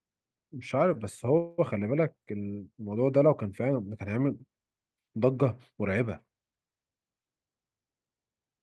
مش عارف بس هو خلي بالك الموضوع ده لو كان فعلا كان هيعمل ضجة مرعبة